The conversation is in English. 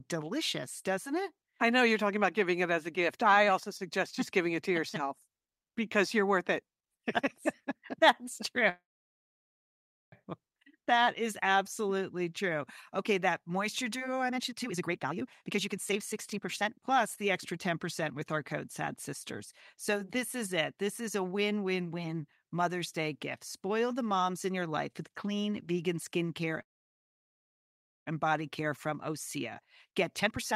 delicious, doesn't it? I know you're talking about giving it as a gift. I also suggest just giving it to yourself because you're worth it. That's true. That is absolutely true. Okay, that moisture duo I mentioned too is a great value because you can save 16% plus the extra 10% with our code SAT Sisters. So this is it. This is a win win win Mother's Day gift. Spoil the moms in your life with clean vegan skincare and body care from Osea. Get 10%